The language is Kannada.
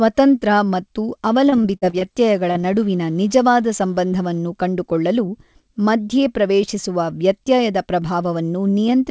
ಸ್ವತಂತ್ರ ಮತ್ತು ಅವಲಂಬಿತ ವ್ಯತ್ಯಯಗಳ ನಡುವಿನ ನಿಜವಾದ ಸಂಬಂಧವನ್ನು ಕಂಡುಕೊಳ್ಳಲು ಮಧ್ಯೆ ಪ್ರವೇಶಿಸುವ ವ್ಯತ್ಯಯದ ಪ್ರಭಾವನ್ನು